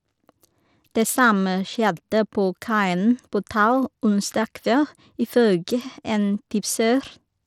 Det samme skjedde på kaien på Tau onsdag kveld, ifølge en tipser.